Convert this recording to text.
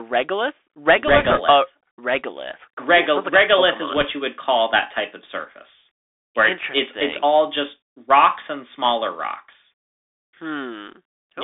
regolith. Regolith. Regolith. Or, uh, regolith. Cool. Regolith, like regolith is what you would call that type of surface where it's, it's it's all just rocks and smaller rocks. Hmm. Okay.